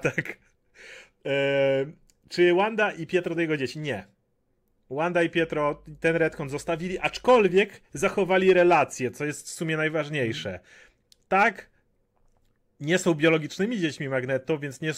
E, czy Wanda i Pietro do jego dzieci? Nie. Wanda i Pietro ten retcon zostawili, aczkolwiek zachowali relacje, co jest w sumie najważniejsze. Tak, nie są biologicznymi dziećmi Magneto, więc nie